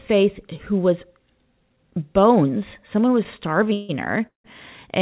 face who was bones. Someone was starving her